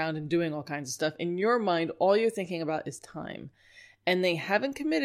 and doing all kinds of stuff, in your mind, all you're thinking about is time. And they haven't committed